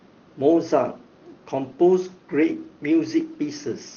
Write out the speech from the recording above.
Mozart composed great music pieces